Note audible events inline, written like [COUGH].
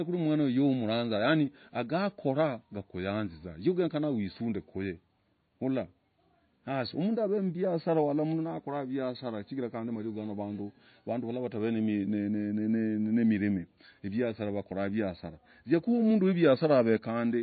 ngahuyo ndio umlangah, chigirah. ngaa. akorah ikuyazaa. ku, genyekana usundekuyee. ulah. basi mnduu nakorarah visharah ulorah mndu nakorarah visharah chigirah madikuu nganooh vanduu, vanduu. valah. watav!! [HESITATION] Nenenenene, nimilimi. ivisarah wakorah viasarah zizakuyuu mnduu visharah hav [HESITATION] kandii.